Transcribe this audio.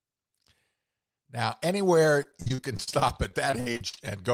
Now, anywhere you can stop at that age and